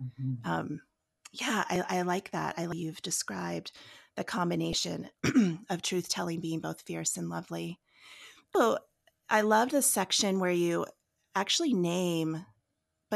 mm-hmm. um, yeah I, I, like that i you've described the combination of truth telling being both fierce and lovely also i love the section where you actually name